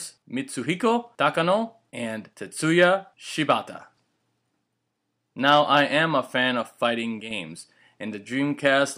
Mitsuhiko Takano and Tetsuya Shibata. Now, I am a fan of fighting games, and the Dreamcast,